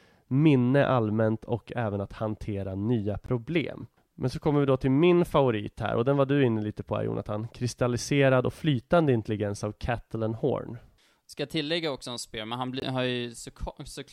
minne allmänt och även att hantera nya problem. Men så kommer vi då till min favorit här och den var du inne lite på här Jonathan, kristalliserad och flytande intelligens av Catalan Horn. Ska tillägga också om Spear, men han bli, har ju så,